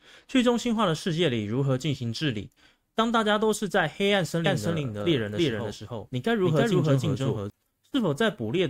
去中心化的世界里如何进行治理？当大家都是在黑暗森林的猎人的时候，你该如何竞争合作？是否在捕猎